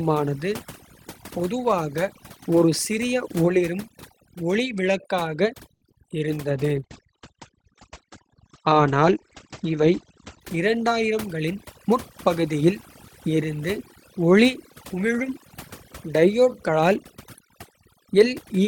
மூலமானது. பொதுவாக ஒரு சிறிய ஒளிரும் ஒளி விளக்காக இருந்தது. ஆனால் இவை 2000 களின் முற்பகுதியில் இருந்து ஒளி. உமிழும் டையோட்களால் எல்இடி